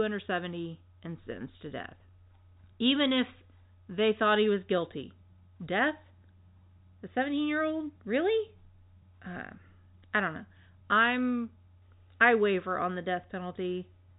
under 70 and sentenced to death. Even if they thought he was guilty. Death? A 17 year old? Really? Uh, I don't know. I'm I waver on the death penalty.